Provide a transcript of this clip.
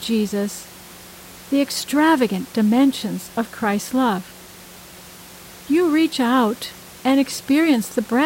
Jesus the extravagant dimensions of Christ's love. You reach out and experience the